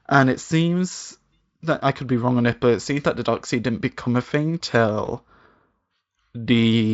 and it seems that I could be wrong on it, but it seems that the Dark Sea didn't become a thing till the